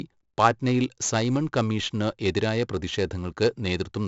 പാറ്റ്നയിൽ Simon കമ്മീഷന് എതിരായ പ്രതിഷേധങ്ങൾക്ക് നേതൃത്വം